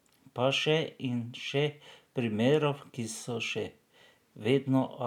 Pa še in še primerov, ki so še vedno